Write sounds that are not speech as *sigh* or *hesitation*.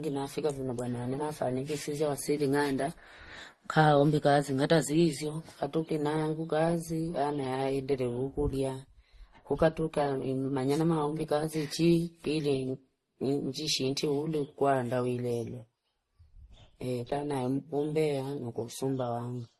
nafika kuna bwana ninafanya kusizi wasili ng'anda kaombi kazingata ziizyohatoki naangu kazi anaendeleo ukulya ukatuka nimanye nimaombi kazichi ile ile njishinti uli ukwanda wilel2 *hesitation* kana kombea huku nsumbawanga.